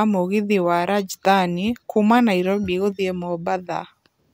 mũgithi wa Rajdhani kuuma Nairobi gũthiĩ mombatha